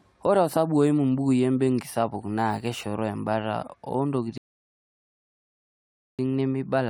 Ore osabu oimu imbukuinebenki sapuk, naa keshoroo embata oontokiting' nemeibala